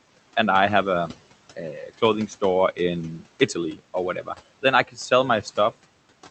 and I have a, a clothing store in Italy or whatever, then I could sell my stuff